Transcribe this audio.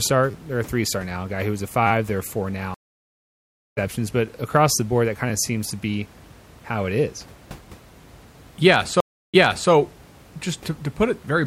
star, they're a three star now. A guy who was a five, they're a four now. exceptions, but across the board, that kind of seems to be how it is. Yeah. So just to, to put it very